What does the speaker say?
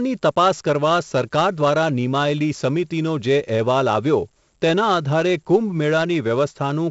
તપાસ કરવા, સરકાર દ્વારા નિમાયેલી સમિતિનો જે અહેવાલ આવ્યો, તેના આધારે કુંભ મેળાની વ્યવસ્થાનું